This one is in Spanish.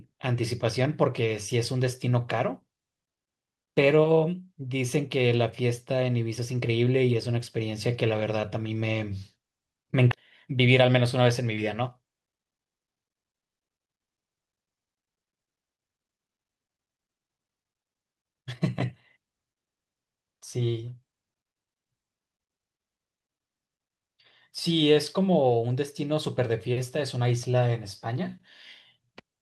anticipación, porque sí es un destino caro, pero dicen que la fiesta en Ibiza es increíble y es una experiencia que la verdad a mí me, me vivir al menos una vez en mi vida, ¿no? Sí, sí, es como un destino súper de fiesta, es una isla en España